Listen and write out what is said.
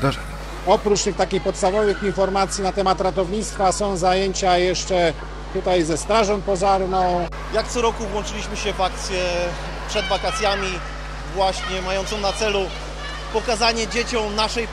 wydarzenia. Oprócz tych takich podstawowych informacji na temat ratownictwa są zajęcia jeszcze tutaj ze Strażą Pożarną. Jak co roku włączyliśmy się w akcję przed wakacjami właśnie mającą na celu pokazanie dzieciom naszej